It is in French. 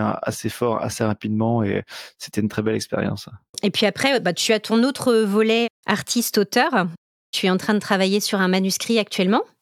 liens assez forts assez rapidement et c'était une très belle expérience. Et puis après, bah, tu as ton autre volet artiste-auteur. Tu es en train de travailler sur un manuscrit actuellement